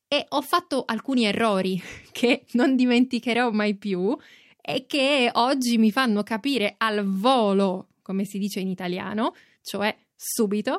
e ho fatto alcuni errori che non dimenticherò mai più e che oggi mi fanno capire al volo, come si dice in italiano, cioè subito,